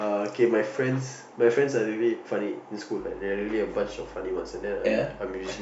uh okay my friends my friends are little bit funny in school like they're really a bunch of funny ones and then I'm I'm usually